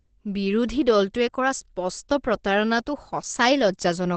বিৰোধী দলটোৱে কৰা স্পষ্ট প্ৰতাৰণাটো সঁচাই লজ্জাজনক